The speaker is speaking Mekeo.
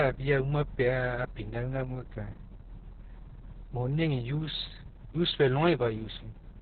afia uma lea apinauga mo ekae. Moni ega use felogai fausiaina,